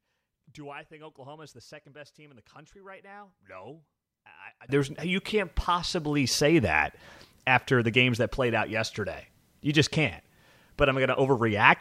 Do I think Oklahoma is the second best team in the country right now? No, I, I, there's you can't possibly say that after the games that played out yesterday. You just can't but I'm going to overreact